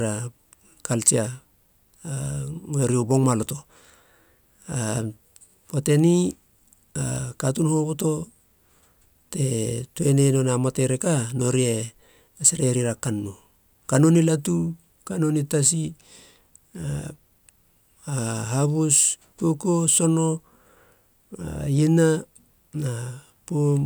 iera kaltsia a ngoeriu bongmaloto. A poate ni a katuun hoboto te tuenei nonei a mate reka nori e nas rerira a kannou, kannou ni latu, kannou ni tasi na habus koko, sono, a iena na poum